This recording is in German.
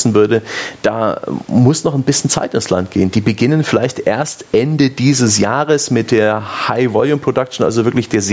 würde, da muss noch ein bisschen Zeit ins Land gehen. Die beginnen vielleicht erst Ende dieses Jahres mit der High Volume Production, also wirklich der